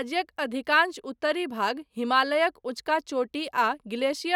राज्यक अधिकांश उत्तरी भाग हिमालयक ऊँचका चोटी आ ग्लेशियर